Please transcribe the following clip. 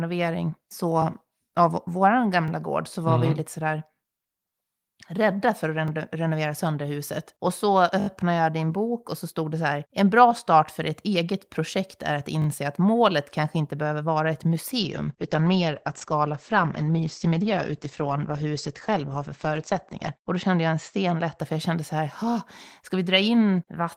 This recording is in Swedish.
renovering så, av vår gamla gård så var mm. vi ju lite sådär, rädda för att reno renovera sönder huset. Och så öppnade jag din bok och så stod det så här, en bra start för ett eget projekt är att inse att målet kanske inte behöver vara ett museum, utan mer att skala fram en mysig miljö utifrån vad huset själv har för förutsättningar. Och då kände jag en sten stenlätta, för jag kände så här, ska vi dra in